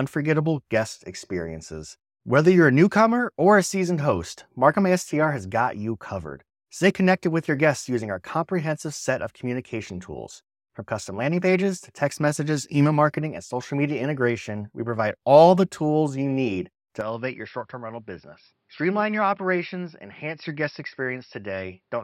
unforgettable guest experiences. Whether you're a newcomer or a seasoned host, Market My STR has got you covered. Stay connected with your guests using our comprehensive set of communication tools. From custom landing pages to text messages, email marketing, and social media integration, we provide all the tools you need to elevate your short term rental business. Streamline your operations, enhance your guest experience today. Don't